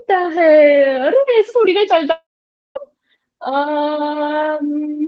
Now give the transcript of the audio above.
है अरे ऐसे थोड़ी ना चलता अम्म,